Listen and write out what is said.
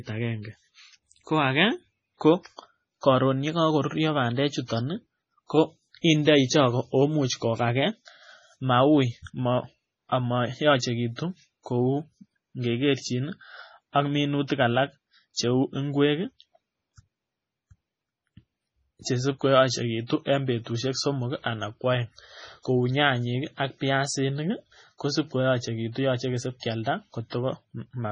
agenge, ko age ko korun yekokoruryo pandek chuton nii ko indoi choko oo imuch kokagee maui ako moyochekitu kou ikekerchin nii ak minutik alak cheu ingwek kii chesip koyochekitu en betushek somok kii anan ko oeng kou nyanyik ki ak piasinik kosikoyochekitu yoche kisikialda kota ko